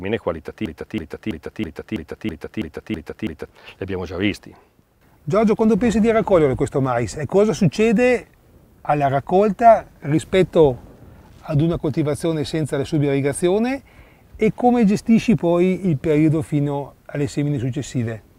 qualitativi, li abbiamo già visti. Giorgio, quando pensi di raccogliere questo mais e cosa succede alla raccolta rispetto ad una coltivazione senza la subirrigazione e come gestisci poi il periodo fino alle semine successive?